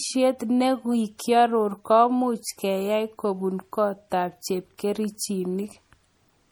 nekokioror komuch keyai kobun kotab chepkerichinik.